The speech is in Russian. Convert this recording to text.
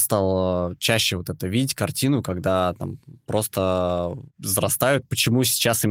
стал э, чаще вот это видеть, картину, когда там просто взрастают, почему сейчас